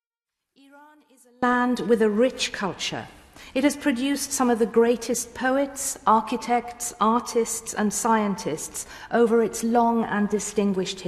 Iran is a land with a rich culture. It has produced some of the greatest poets, architects, artists, and scientists over its long and distinguished